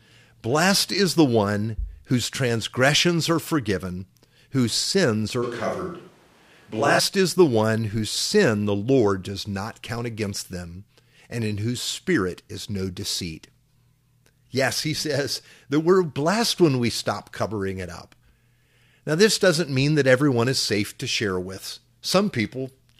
Blessed is the one whose transgressions are forgiven whose sins are covered. Blessed is the one whose sin the Lord does not count against them, and in whose spirit is no deceit. Yes, he says that we're blessed when we stop covering it up. Now, this doesn't mean that everyone is safe to share with. Some people